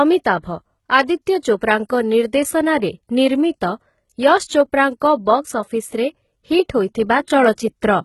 ଅମିତାଭ ଆଦିତ୍ୟ ଚୋପ୍ରାଙ୍କ ନିର୍ଦ୍ଦେଶନାରେ ନିର୍ମିତ ୟଶ୍‌ ଚୋପ୍ରାଙ୍କ ବକ୍ସ୍‌ ଅଫିସ୍‌ରେ ହିଟ୍ ହୋଇଥିବା ଚଳଚ୍ଚିତ୍ର